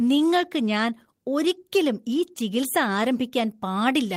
നിങ്ങൾക്ക് ഞാൻ ഒരിക്കലും ഈ ചികിത്സ ആരംഭിക്കാൻ പാടില്ലായിരുന്നു.